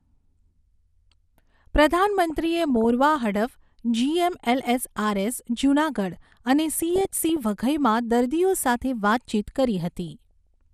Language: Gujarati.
પ્રધાનમંત્રીએ મોરવા હડફ, જીએમએલઆરએસ જૂનાગઢ અને સીએચસી વઘઈમાં દર્દીઓ સાથે વાતચીત કરી હતી.